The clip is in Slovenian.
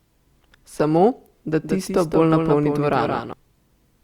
Samo, da tisto bolj napolni dvorano.